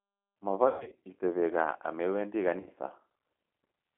Mapoki itepe kaa amewendi kanisa.